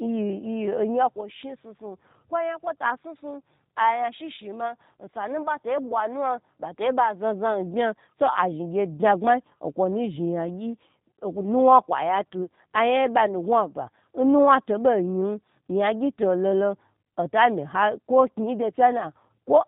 oyan kwoshi su sun kwo oyan kwo to sun sun kw oyan bata sun sun osa betobo bwa nuwan bato ba zna zna bma, ozhn gye dnagbma okw nu zhni ya gyi nuwa kwa ya tu ayae banu ngwa ba, n nuwan bobo yin yagyi to lon, hatami kwo knido pya na kwo